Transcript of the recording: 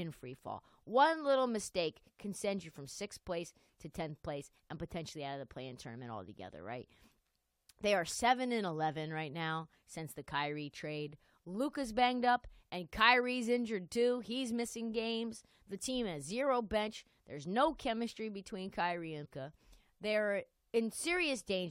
in free fall. One little mistake can send you from sixth place to 10th place and potentially out of the play in tournament altogether, right? They are 7 and 11 right now since the Kyrie trade. Luka's banged up and Kyrie's injured too. He's missing games. The team has zero bench. There's no chemistry between Kyrie and Luka. They're in serious danger